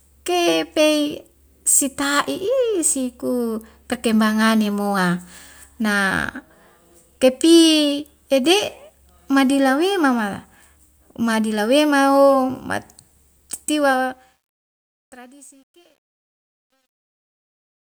ke pei si tai'i si pu pekerbangane moa na kepi ede madila wemama, madila wema'o maatitiwa tradisike tahane